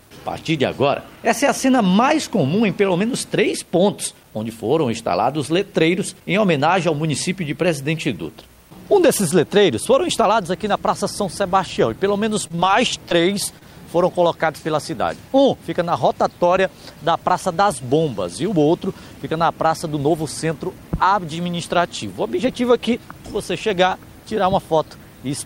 A partir de agora, essa é a cena mais comum em pelo menos três pontos, onde foram instalados letreiros em homenagem ao município de Presidente Dutra. Um desses letreiros foram instalados aqui na Praça São Sebastião e pelo menos mais três foram colocados pela cidade. Um fica na rotatória da Praça das Bombas e o outro fica na Praça do Novo Centro Administrativo. O objetivo aqui é você chegar, tirar uma foto e